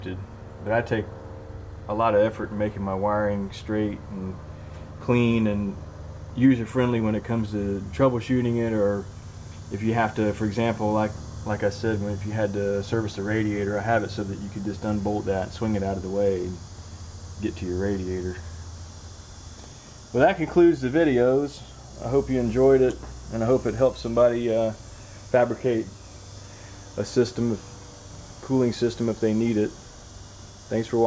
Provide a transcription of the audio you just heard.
But I take a lot of effort in making my wiring straight and clean and user friendly when it comes to troubleshooting it or if you have to for example like like I said if you had to service the radiator I have it so that you could just unbolt that swing it out of the way and get to your radiator well that concludes the videos I hope you enjoyed it and I hope it helps somebody uh, fabricate a system of cooling system if they need it thanks for